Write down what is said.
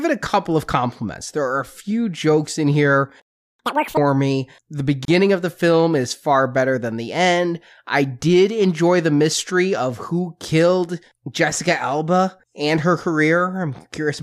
it a couple of compliments. There are a few jokes in here that work for me. The beginning of the film is far better than the end. I did enjoy the mystery of who killed Jessica Alba and her career. I'm curious